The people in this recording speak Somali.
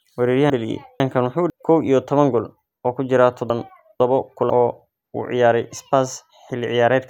Weeraryahankan wuxuu dhaliyay kow iyo tawan gool oo ku jira toddobo kulan oo uu ciyaaray Spurs xilli ciyaareedkan.